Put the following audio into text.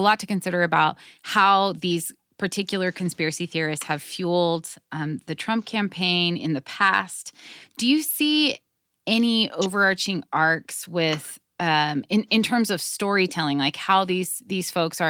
lot to consider about how these particular conspiracy theorists have fueled um, the Trump campaign in the past. Do you see any overarching arcs with um, in in terms of storytelling, like how these these folks are